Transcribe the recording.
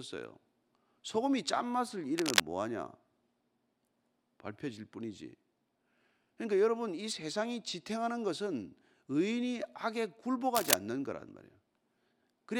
소금이 짠맛을 잃으면 뭐하냐? 밟혀질 뿐이지. 그러니까 여러분 이 세상이 지탱하는 것은 의인이 악에 굴복하지 않는 거란 말이에요. 그래야